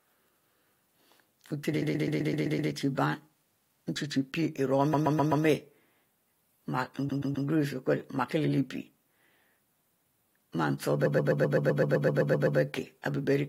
wu chie banne mie chie irum ma mrui esukuel mie kie leh bie ma leh bie